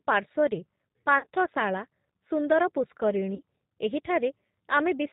ପାର୍ଶ୍ଵରେ ପାନ୍ଥଶାଳା, ସୁନ୍ଦର ପୁଷ୍କରିଣୀ, ଏହିଠାରେ ଆମେ